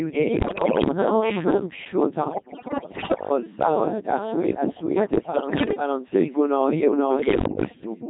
گیوتین اعدام هم شد منتها صد سال بعد از سوی حکومت فرانسه بیگناهی او به ثبوت رسید